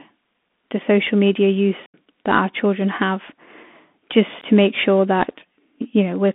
the social media use that our children have just to make sure that you know we're